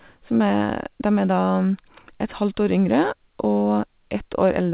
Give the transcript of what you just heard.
som er Dem er da et halvt år yngre og ett år eldre